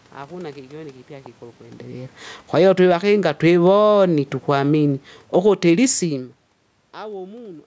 akuna kikyonin kipya kukolo ukwendelela. Kwahiyo twivakinga twivooni tukwamini, ukuti ilisima, au umunu